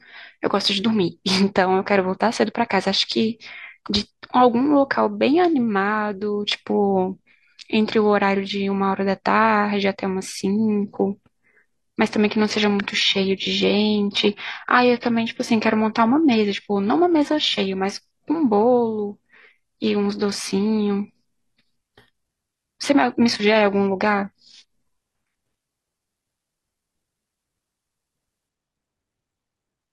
eu gosto de dormir. Então eu quero voltar cedo pra casa. Acho que de algum local bem animado, tipo, entre o horário de uma hora da tarde até umas cinco, mas também que não seja muito cheio de gente. Ah, eu também, tipo assim, quero montar uma mesa, tipo, não uma mesa cheia, mas com um bolo e uns docinhos. Você me me sugere algum lugar?